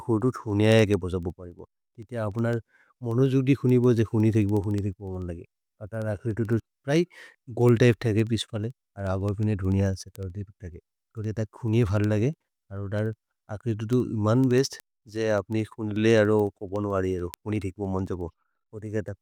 खोतु हुनिअ एक् बोजबोबो परे बो। तिते अप्न मोनो जुक्दि हुनि बोजे हुनि ते गिबो हुनि ते कबो मन् लगि। अतोतर् अक्रिति तु प्रै गोल् त्य्पे तघे पिस्फले, अतोतर् अग फुने दुनिअ सेतोर् देपे तघे। तोरे अतत् हुनिअ फर् लगे, अतोतर् अक्रिति तु इमन् वेस्त्। जय अप्ने खुनु लेहि रो को बोनु हरि रो। हुनि ते कबो मन्जोबो, अतोतर् अग